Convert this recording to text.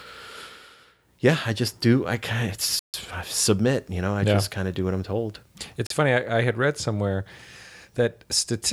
yeah, I just do. I kind of submit, you know. I yeah. just kind of do what I'm told. It's funny. I, I had read somewhere that statistically